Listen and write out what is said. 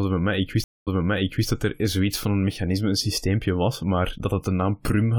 met mij. Ik wist dat er zoiets van een mechanisme, een systeempje was, maar dat het de naam Prum